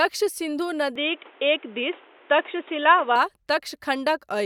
तक्ष सिन्धु नदीक एकदिस तक्षशिला वा तक्षखण्डक